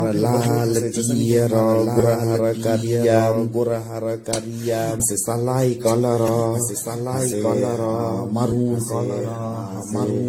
फेरी बहुत हसइ जसने कि हमरा लाल्, पियार, गोरहर्, करिया । हसे सलाई कलर्, हसे मरून कलर्, हसे